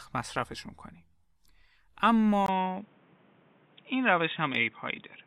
مصرفشون کنیم. اما این روش هم عیب هایی داره